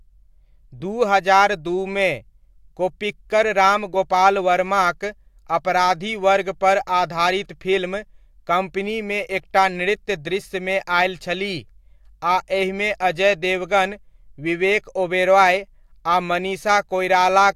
दू हजार दूमे, कोप्पिकर राम गोपाल वर्माक अपराधी वर्गपर आधारित फिल्म कम्पनीमे एकटा नृत्य दृश्यमे आयल छलीह आ एहिमे अजय देवगन, विवेक ओबेरॉय आ मनीषा कोइरालाक